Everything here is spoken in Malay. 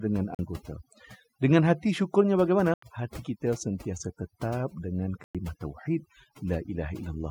dengan anggota. Dengan hati syukurnya bagaimana? Hati kita sentiasa tetap dengan kalimah tauhid la ilaha illallah